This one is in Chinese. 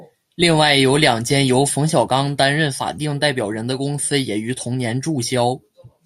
另外有两间由冯小刚担任法定代表人的公司也于同年注销。